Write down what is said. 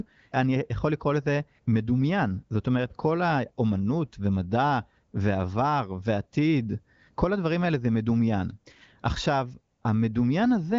אני יכול לקרוא לזה מדומיין. זאת אומרת, כל האומנות ומדע ועבר ועתיד, כל הדברים האלה זה מדומיין. עכשיו, המדומיין הזה,